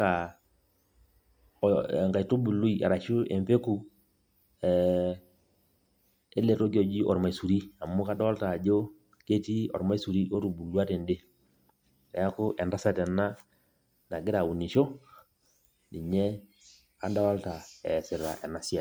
ah enkaitubului arashu empeku, eletoki oji ormaisuri, amu kadolta ajo etii ormaisuri otubulua tede. Neeku entasat ena nagira aunisho, ninye adolta eesita enasiai.